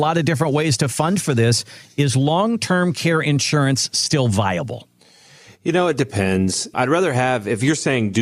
lot of different ways to fund for this. Is long term care insurance still viable? You know, it depends. I'd rather have, if you're saying do